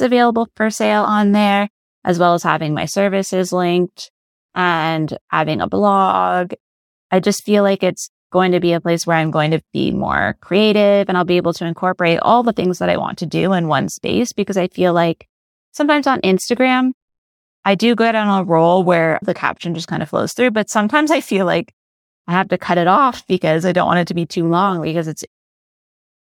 available for sale on there, as well as having my services linked and having a blog. I just feel like it's going to be a place where I'm going to be more creative and I'll be able to incorporate all the things that I want to do in one space because I feel like sometimes on Instagram, I do get on a roll where the caption just kind of flows through, but sometimes I feel like I have to cut it off because I don't want it to be too long because it's Instagram. So having